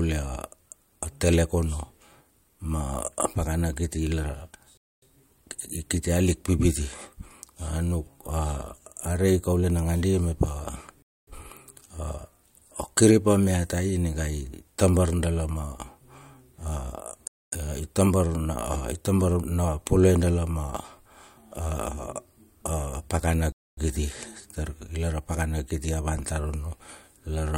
atelek a ono ma pakana kiti ilar kiti alik pipiti. Anuk a rei kaule nganadi mep a o kiripa mia tai ninga itabar dala ma a a itabar a itabar na poloe dala ma a a pakana kiti lar a pakana kiti a van tar onno ilar